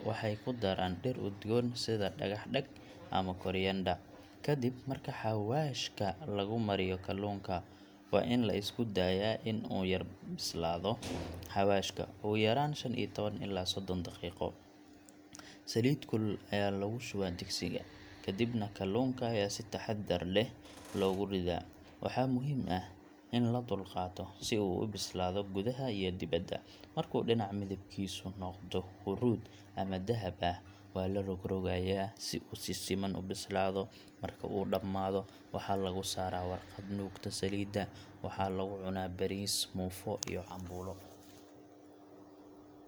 waxay ku daraan dhir udgoon sida dhagax-dheg ama coriander. Kadib marka xawaashka lagu mariyo kalluunka, waa in la iska daayaa in uu yar u bislaado xawaashka, ugu yaraan shan iyo tawan ilaa soddon daqiiqo. Saliid kulul ayaa lagu shubaa digsiga, kadibna kalluunka ayaa si taxaddar leh loogu riddaa. Waxaa muhiim ah in la dulqaato si uu u bislaado gudaha iyo dibadda. Markuu dhinac midabkiisu noqdo huruud ama dahab ah, waa la rogrogayaa si uu si siman u bislaado. Marka uu dhammaado, waxaa lagu saaraa warqad nuugta saliidda. Waxaa lagu cunaa bariis, muufo ama cambuulo.